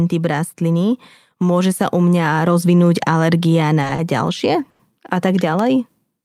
typ rastliny, môže sa u mňa rozvinúť alergia na ďalšie a tak ďalej?